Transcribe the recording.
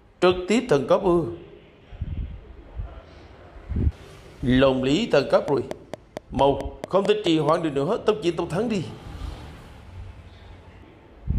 trực tiếp thần cấp ư lồng lý thần cấp rồi màu không thể trì hoãn được nữa hết tốc chiến tốc thắng đi